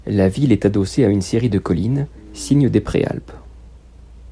La ville est adossée à une série de collines, signes des préalpes.